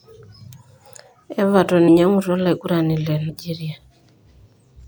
Everton enyangutua olaigurani le Nigeria.